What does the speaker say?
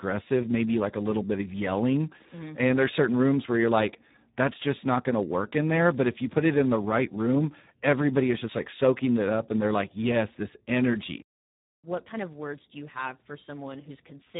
aggressive, maybe like a little bit of yelling. Mm-hmm. And there's certain rooms where you're like, that's just not going to work in there. But if you put it in the right room, everybody is just like soaking it up, and they're like, yes, this energy. What kind of words do you have for someone who's